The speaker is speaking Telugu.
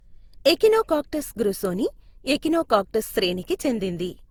ఎఖినోకాక్టస్ గ్రుసోనీ ఎఖినోకాక్టస్ శ్రేణికి చెందింది.